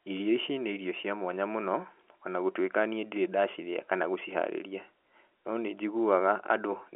Irio ici nĩ irio cia mwanya mũno, ona gũtuĩka niĩ ndirĩ ndacirĩa kana gũciharĩria, no nĩ njiguaga andũ